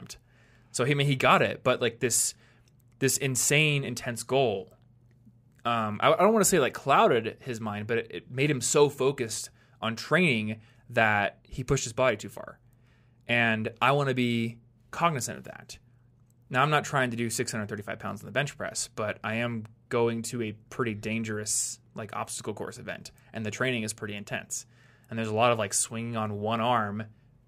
So I mean, he got it, but like this, this insane, intense goal. Um, I, I, don't want to say like clouded his mind, but it, it made him so focused on training that he pushed his body too far. And I want to be cognizant of that. Now, I'm not trying to do 635 pounds on the bench press, but I am going to a pretty dangerous like obstacle course event, and the training is pretty intense. And there's a lot of like swinging on one arm